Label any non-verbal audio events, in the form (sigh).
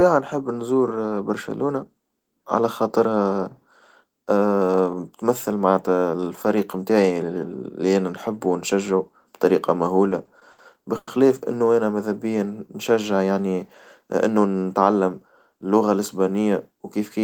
نحب نزور (hesitation) برشلونة، على خاطر (hesitation) تمثل الفريق نتاعي اللي أنا نحبو ونشجعو بطريقة مهولة، بخلاف إنو أتا مذهبيا نشجع يعني إنو نتعلم اللغة الأسبانية وكيف